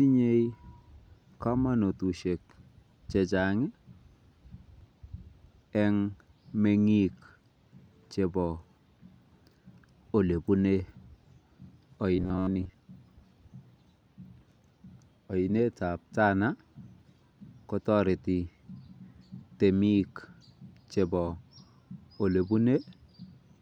tinye komonutik chechabg eng meng'ik chebo olebune.